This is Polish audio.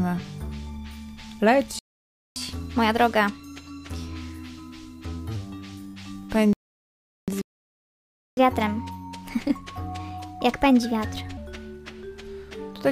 Leć, moja droga. Pędź z wiatrem. Jak pędzi wiatr. Tu